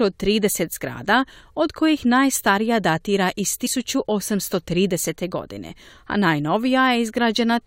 od 30 zgrada, od kojih najstarija datira iz 1830. godine, a najnovija je izgrađena